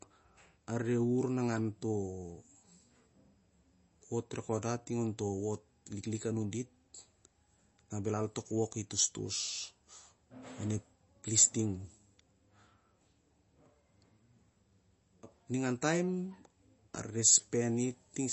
a re ur nanagan to wod recoda ting on to wot liklik a nun dit na belal tok wok i tostos onep listing ap ningan taem a rere spent i ting